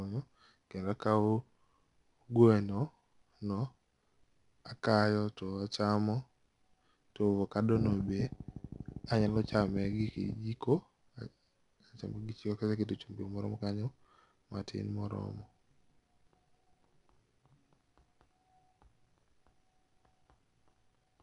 kendo akaw gweno no akayo tachamo to avokado no be anyalo chame gi kijiko, aketo chumbi moro kanyo matin moromo